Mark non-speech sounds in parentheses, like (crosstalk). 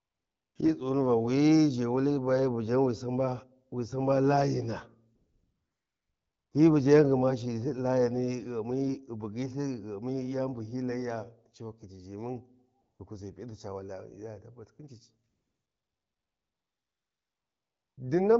﻿Hyi tsghuni Va wuyi ʒhewali baya bujan wi saba wi layina hyi bujayan wi saba wi saba Layina hyi bujeyan gma ci ʒhi ti layani (unintelligible) dinnan